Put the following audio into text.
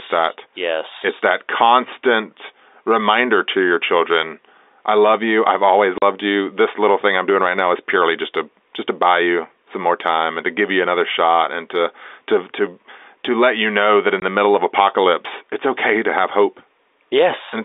it's that. Yes, it's that constant reminder to your children. I love you. I've always loved you. This little thing I'm doing right now is purely just to just to buy you some more time and to give you another shot and to to to to let you know that in the middle of apocalypse, it's okay to have hope. Yes, and